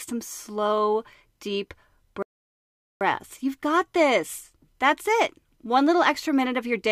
some slow, deep breath. You've got this. That's it. One little extra minute of your day